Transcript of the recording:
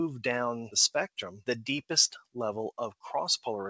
down the spectrum, the deepest level of cross